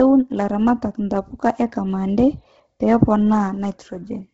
keun ilaramatak intapuka ekamande pepona nitrogen